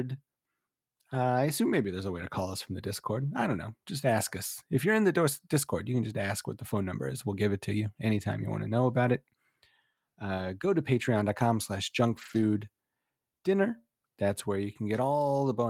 Uh, I assume maybe there's a way to call us from the Discord. I don't know. Just ask us. If you're in the Discord, you can just ask what the phone number is. We'll give it to you anytime you want to know about it. Uh, go to patreon.com slash junk food dinner that's where you can get all the